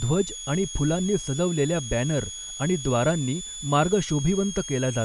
ध्वज आणि फुलांनी सजवलेल्या बॅनर आणि द्वारांनी मार्ग शोभीवंत केला